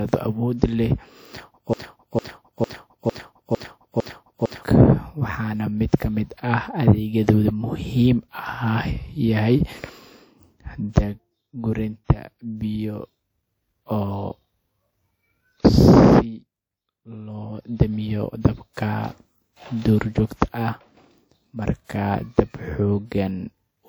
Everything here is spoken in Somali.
awood leh iyo xaaladaha degdegga ah. Mid ka mid ah adeegyada muhiimka ah ee ay qabtaan waa daad-gurinta biyaha si loo damiyo dabka, gaar ahaan marka uu dab xooggan